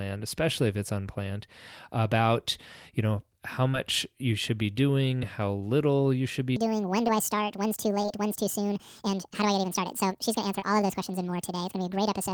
especially if it's unplanned, about, you know, how much you should be doing, how little you should be doing, when do I start, when's too late, when's too soon, and how do I get even started. So she's going to answer all of those questions and more today. It's going to be a great episode.